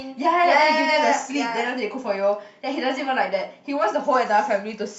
ya ya ya then you give them the slip then after that they cook for you ya he doesn't even like that he wants the whole entire family to